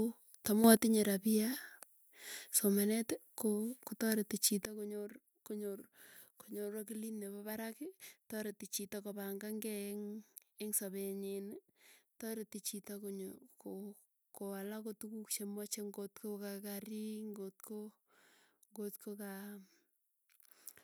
tamatinye rabia somanet i ko konyor konyor konyor akilit neba barak tareti chito kobangan. Kei eng sabet nyin tareti chito konyo ko koal akot tuguk che mache ngotko ka kari ngotko, ngotko ka